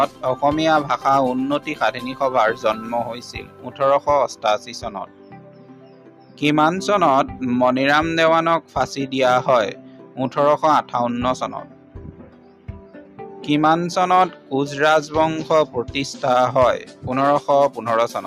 অসমীয়া ভাষা উন্নতি সাধিনী সভাৰ জন্ম হৈছিল ওঠৰশ অষ্টাশী চনত কিমান চনত মণিৰাম দেৱানক ফাঁচী দিয়া হয় ওঠৰশ আঠাৱন্ন চনত কিমান চনত কোচ ৰাজবংশ প্ৰতিষ্ঠা হয় পোন্ধৰশ পোন্ধৰ চনত